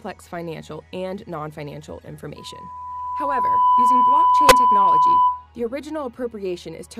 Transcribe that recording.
financial and non financial information. However, using blockchain technology, the original appropriation is